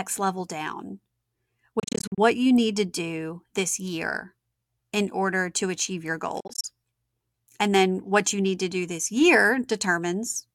next level down, which is what you need to do this year in order to achieve your goals. And then what you need to do this year determines